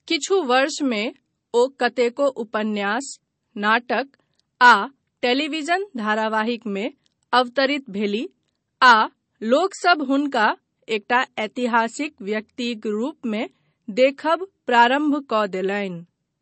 किछु वर्षमे ओ कतेको उपन्यास, नाटक आ टेलीविजन धारावाहिकमे अवतरित भेलीह आ लोकसभ हुनका एकटा ऐतिहासिक व्यक्तिक रूपमे देखब प्रारम्भ कऽ देलनि।